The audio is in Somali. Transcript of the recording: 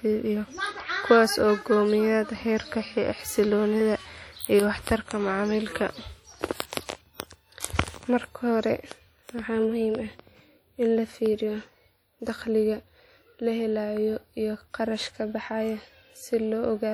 fiiriyo kuwaas oo go'aamiya heerka xasilloonida iyo waxtarka macaamilkaas. Marka hore waxaa muhiim ah in la fiiriyo dakhliga la helayo iyo kharashka baxaya si loo ogaado